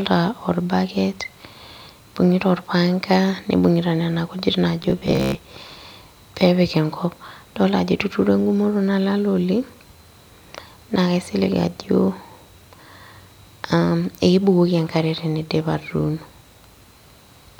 orbaket, ibung'ita orpanga, nibung'ita nena kujit najo pee pepik enkop. Adolta ajo etuturo egumoto nalala oleng, naa kaisilig ajo, ekebukoki enkare teniidip atuuno.